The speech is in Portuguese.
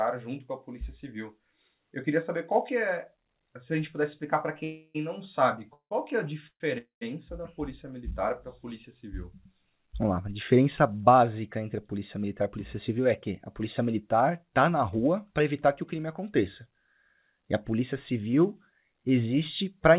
junto com a polícia civil. Eu queria saber qual que é, se a gente pudesse explicar para quem não sabe, qual que é a diferença da polícia militar para a polícia civil? Vamos lá, a diferença básica entre a polícia militar e a polícia civil é que a polícia militar tá na rua para evitar que o crime aconteça. E a polícia civil existe para